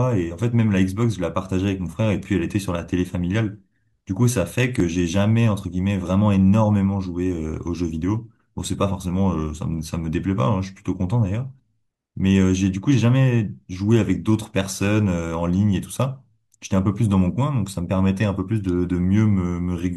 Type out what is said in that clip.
et en fait même la Xbox je la partageais avec mon frère et puis elle était sur la télé familiale. Du coup ça fait que j'ai jamais entre guillemets vraiment énormément joué euh, aux jeux vidéo. Bon c'est pas forcément euh, ça me, ça me déplaît pas, hein, je suis plutôt content d'ailleurs. Mais euh, j'ai du coup j'ai jamais joué avec d'autres personnes euh, en ligne et tout ça. J'étais un peu plus dans mon coin donc ça me permettait un peu plus de, de mieux me, me